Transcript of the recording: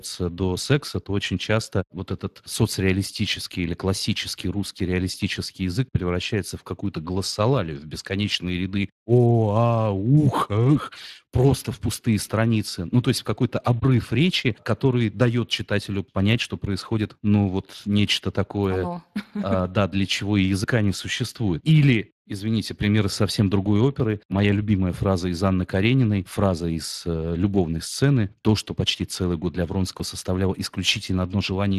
до секса, то очень часто вот этот соцреалистический или классический русский реалистический язык превращается в какую-то глоссолалию, в бесконечные ряды «о», «а», «ух», «ах», просто в пустые страницы. Ну, то есть в какой-то обрыв речи, который дает читателю понять, что происходит, ну, вот нечто такое, а, да, для чего и языка не существует. Или Извините, пример из совсем другой оперы. Моя любимая фраза из Анны Карениной, фраза из э, любовной сцены, то, что почти целый год для Вронского составляло исключительно одно желание